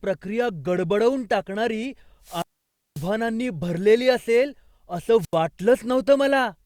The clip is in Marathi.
प्रक्रिया गडबडवून टाकणारी आव्हानांनी भरलेली असेल असं वाटलंच नव्हतं मला.